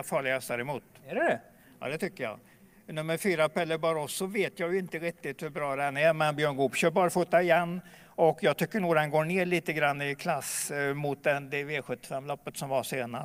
farliga hästar emot. Är det det? Ja, det tycker jag. Nummer fyra, Pelle Barroso, vet jag ju inte riktigt hur bra den är, men Björn Goop kör barfota igen. Och jag tycker nog den går ner lite grann i klass eh, mot den, det V75-loppet som var senast.